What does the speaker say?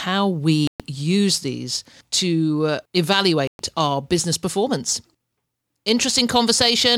how we use these to uh, evaluate our business performance. Interesting conversation.